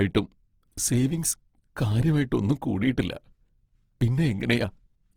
ആയിട്ടും സേവിങ്സ് കാര്യമായിട്ട് ഒന്നും കൂടിയിട്ടില്ല, പിന്നെ എങ്ങനെയാ